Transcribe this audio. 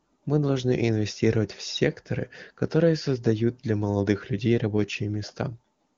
Мы должны инвестировать в секторы, которые создают для молодых людей рабочие места.